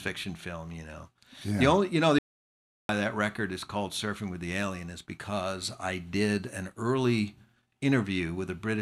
fiction film, you know. Yeah. The only you know the that record is called Surfing with the Alien is because I did an early interview with a British